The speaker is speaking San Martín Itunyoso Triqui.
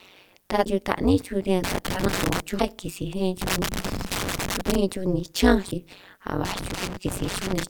ta xuj ta'ní xuj riñan ta taran' 'ngo rá kisij riñan xuj ni, tukwin xuj ni chi'ñanj a baj chuku kisij xuj